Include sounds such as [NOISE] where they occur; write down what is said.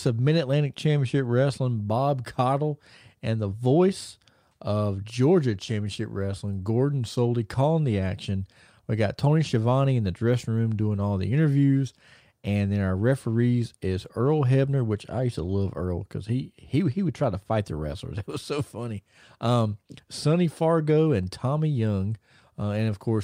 of Mid Atlantic Championship Wrestling, Bob Caudle, and the voice of Georgia Championship Wrestling, Gordon Solie calling the action. We got Tony Schiavone in the dressing room doing all the interviews. And then our referees is Earl Hebner, which I used to love Earl because he, he he would try to fight the wrestlers. It [LAUGHS] was so funny. Um, Sonny Fargo and Tommy Young. Uh, and of course,